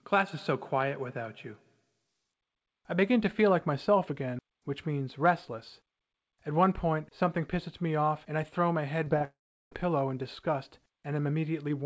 Class is so quiet without you. I begin to feel like myself again, which means restless. At one point, something pisses me off, and I throw my head back pillow in disgust and am immediately